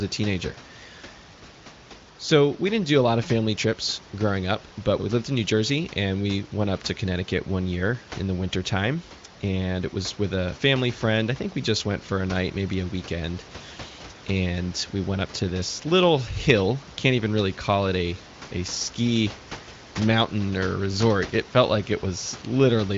a teenager. So, we didn't do a lot of family trips growing up, but we lived in New Jersey and we went up to Connecticut one year in the wintertime. And it was with a family friend. I think we just went for a night, maybe a weekend and we went up to this little hill. Can't even really call it a a ski mountain or resort. It felt like it was literally